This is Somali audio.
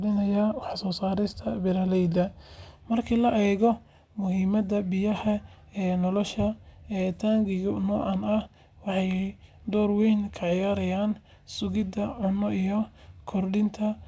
kordhinayaa waxsoosaarka beeraleyda. Marka la eego muhiimadda biyaha ee nolosha, taangiyada noocan ah waxay door weyn ka ciyaaraan sugidda cunno iyo koritaanka